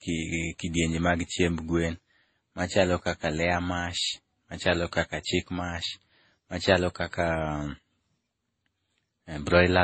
kidienje mag chiemb gwen. Machalo kaka layer mash, machalo kaka chick mash, machalo kaka broilers